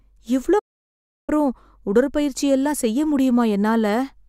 இவ்ளோ அப்புறம் உடற்பயிற்சி எல்லாம் செய்ய முடியுமா என்னால?